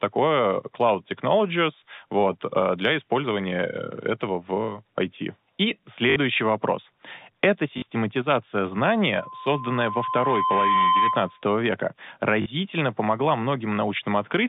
такое Cloud Technologies вот, э, для использования этого в IT. И следующий вопрос. Эта систематизация знания, созданная во второй половине XIX века, разительно помогла многим научным